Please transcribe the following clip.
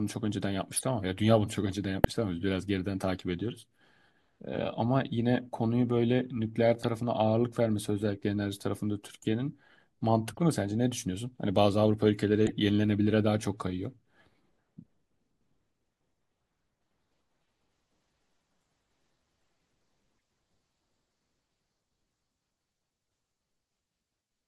bunu çok önceden yapmıştı ama ya dünya bunu çok önceden yapmıştı ama biz biraz geriden takip ediyoruz. Eee, ama yine konuyu böyle nükleer tarafına ağırlık vermesi özellikle enerji tarafında Türkiye'nin mantıklı mı sence? Ne düşünüyorsun? Hani bazı Avrupa ülkeleri yenilenebilire daha çok kayıyor.